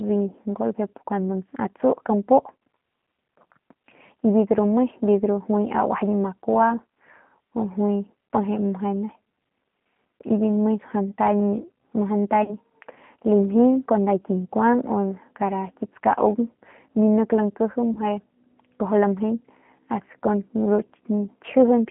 bi golpe cuando a tsu campu y biu dru me ne jui uajaiñ bi makua o jui paje maje nep y biu nis ntaiñ lamjing kun nda ki unkuang o con nda ki skaung u bi nik lankiji maje kuajau lamjing asta kun ki chjijiñp